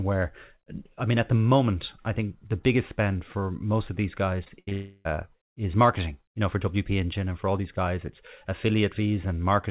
where I mean at the moment I think the biggest spend for most of these guys is uh, is marketing. You know, for WP Engine and for all these guys, it's affiliate fees and